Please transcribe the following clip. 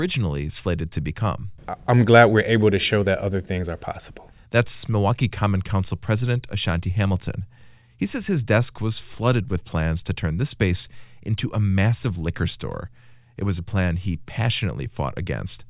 originally slated to become. I'm glad we're able to show that other things are possible. That's Milwaukee Common Council President Ashanti Hamilton. He says his desk was flooded with plans to turn this space into a massive liquor store. It was a plan he passionately fought against.